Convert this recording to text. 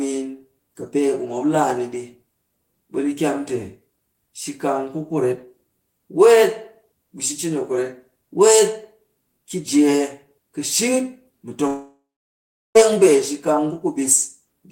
miin, kɨpee ku mop laa ni ɗi, ɓe ɗi kyam te, shi kang ku kuret weet. Ɓe shi cin a kuret ki jee kɨ shikit mu tong ɗeng pee shi kang ku kubis